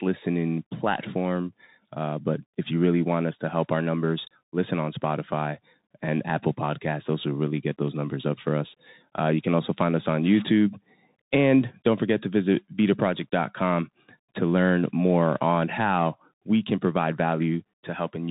listening platform. Uh, but if you really want us to help our numbers, listen on Spotify and Apple Podcasts. Those will really get those numbers up for us. Uh, you can also find us on YouTube. And don't forget to visit vidaproject.com to learn more on how we can provide value to helping